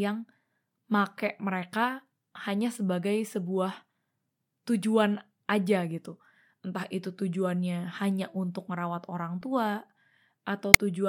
yang make mereka hanya sebagai sebuah tujuan aja gitu. Entah itu tujuannya hanya untuk merawat orang tua atau